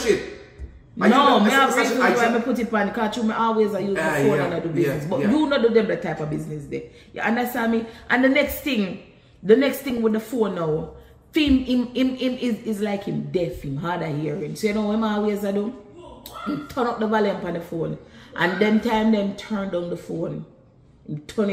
shit. no, me have reasons why I put it on because me always I use uh, my ah, phone yeah, and I do business. Yeah, but yeah. you not do them the type of business there. You understand me? And the next thing, the next thing with the phone now, him, him, him, him is, is like him deaf, him hard hearing. So you know what I always I do? turn up the volume on the phone. And then time them turn down the phone. Turn